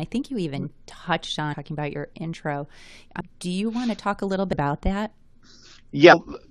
I think you even touched on talking about your intro. do you want to talk a little bit about that? Yeah, well,